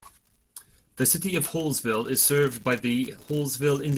The City of Hallsville is served by the Hallsville